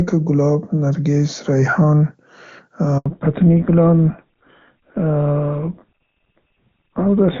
لکه ګلاب، نرګس، ریحان، پتوني ګلان، ا، ا، او داسې